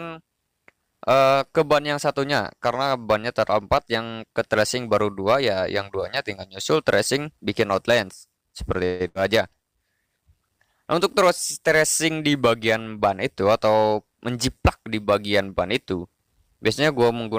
dan uh, ke ban yang satunya karena bannya terempat yang ke tracing baru dua ya yang duanya tinggal nyusul tracing bikin outlines seperti itu aja Nah, untuk terus stressing di bagian ban itu atau menjiplak di bagian ban itu, biasanya gue